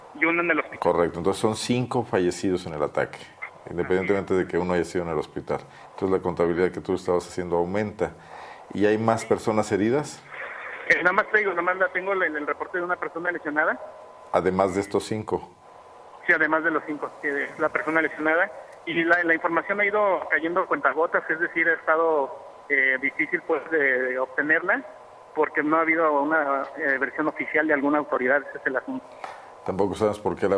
y uno en el hospital. Correcto, entonces son cinco fallecidos en el ataque, independientemente de que uno haya sido en el hospital. Entonces la contabilidad que tú estabas haciendo aumenta. ¿Y hay más personas heridas? Eh, nada más tengo, nada más la tengo en el reporte de una persona lesionada. Además de estos cinco. Sí, además de los cinco, la persona lesionada. Y la, información ha ido cayendo a cuentagotas, es decir, ha estado eh, difícil pues de, obtenerla porque no ha habido una eh, versión oficial de alguna autoridad, ese es el asunto. Tampoco sabemos por qué la